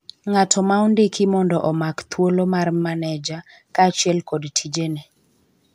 ng'ato ma ondiki mondo omak thuolo mar maneja ,kaachiel kod tijene